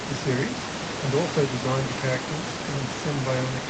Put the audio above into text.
the series and also designed the characters and Sym-Bionic